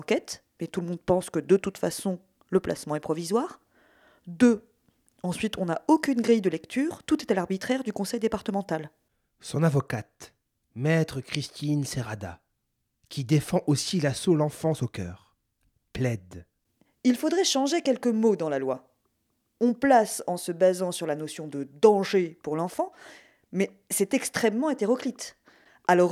d'enquête, mais tout le monde pense que de toute façon, le placement est provisoire. 2. Ensuite, on n'a aucune grille de lecture, tout est à l'arbitraire du conseil départemental. Son avocate, Maître Christine Serrada, qui défend aussi l'assaut l'enfance au cœur, plaide. Il faudrait changer quelques mots dans la loi. On place en se basant sur la notion de danger pour l'enfant, mais c'est extrêmement hétéroclite. Alors